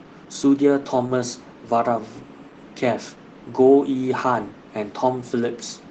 Sudhir Thomas Vadaketh Goh Yihan and Tom Phillips